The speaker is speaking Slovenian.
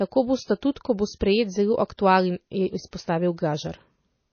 Tako bo statut, ko bo sprejet, zelo aktualen, je izpostavil Glažar.